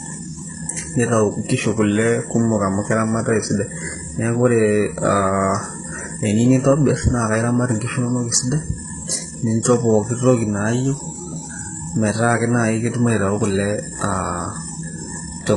nitau inkishu kule kumok amu keramatitay esidai neeku ore aa eniu nintobirr naa akairamat inkishu inonok esidai nincho poki toki naayieu metaa ake naaji ketum aitau kule